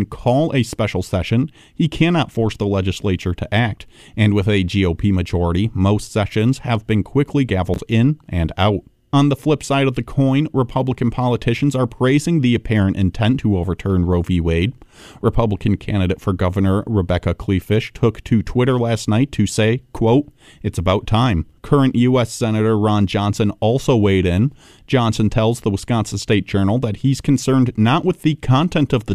call a special session, he cannot force the legislature to act, and with a GOP majority, most sessions have been quickly gavelled in and out. On the flip side of the coin, Republican politicians are praising the apparent intent to overturn Roe v. Wade. Republican candidate for governor Rebecca Kleefisch took to Twitter last night to say, quote, "It's about time." Current US Senator Ron Johnson also weighed in, Johnson tells the Wisconsin State Journal that he's concerned not with the content of the